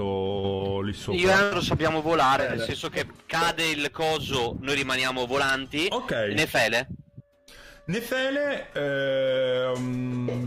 rimasto lì sopra? Io e Andros sappiamo volare, Fele. nel senso che cade il coso, noi rimaniamo volanti. Ok. Nefele. Nefele... Ehm...